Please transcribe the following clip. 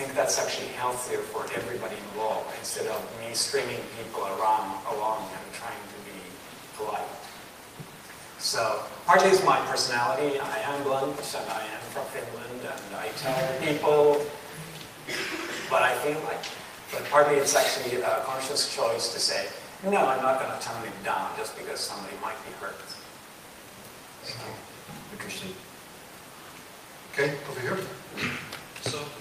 that's actually healthier for everybody involved instead of me stringing people around along and trying to be polite. So partly it's my personality. I am blunt and I am from Finland and I tell people what I feel like. But partly it's actually a uh, conscious choice to say, no, I'm not going to tone it down just because somebody might be hurt. Thank so, you. Interesting. Okay, over here. So,